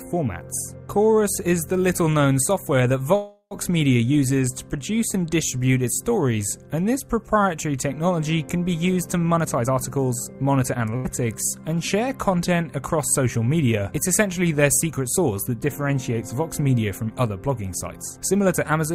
formats. Chorus is the little known software that Vox Media uses to produce and distribute its stories, and this proprietary technology can be used to monetize articles, monitor analytics, and share content across social media. It's essentially their secret sauce that differentiates Vox Media from other blogging sites. Similar to Amazon